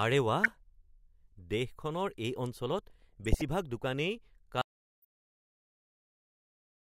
আৰে বাহ! দেশখনৰ এই অঞ্চলত বেছিভাগ দোকানেই